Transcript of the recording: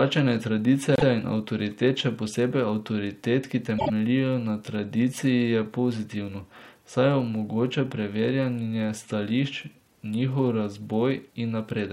Zavračanje tradicije in avtoritet, še posebej avtoritet, ki temeljijo na tradiciji je pozitivno, saj omogoča preverjanje stališč, njihov razboj in napredek.